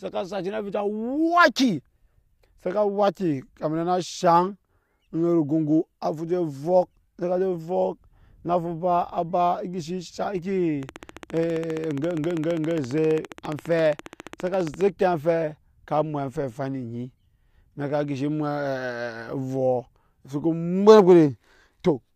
sa ka sat na vica waki sa ka waki kamin na na shaŋ eyo ogongo afuje a vok, sa ka je avok na fu ba a ba a disi shaŋ ki e zek afɛ sa ka zeki afɛɛ efan ne nyi na ka gishi mwɛ avuɔ emu so